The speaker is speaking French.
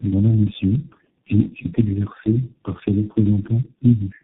dans la nation et est exercée par ses représentants élus.